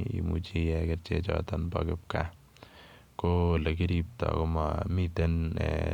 imuuche iyee kercheek chotoon bo kipkaa ko olekiriptoi ko miten